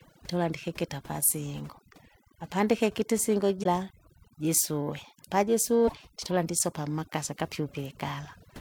Tola ndikikita apasingo, apandikekite isingo jila jisuwe apajisue nditola ndisopa mmakasi akapyupile kala,